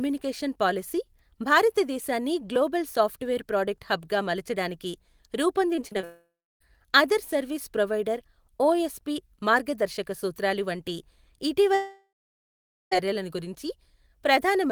communication పాలిసీ, భారతదేశాన్ని global software product hub గా మలచడానికి రూపొందించిన అదర్ సర్వీస్ ప్రొవైడర్ ఒఎస్పి మార్గదర్శక సూత్రాలు వంటి ఇటీవలి చర్యలను గురించి ప్రధాన